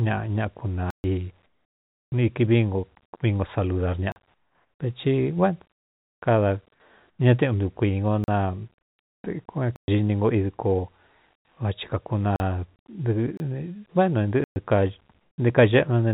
ñaꞌ ña kunaa niki vovingo saludar ñaꞌa veci á kada ñá te undu kuingo nkaini ngo idɨ ko vachi kakunaaɨɨnváꞌ én n nɨꞌɨ de kaxeꞌnu ne